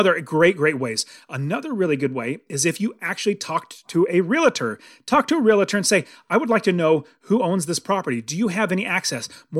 other great, great ways. Another really good way is if you actually talked to a realtor. Talk to a realtor and say, I would like to know who owns this property. Do you have any access?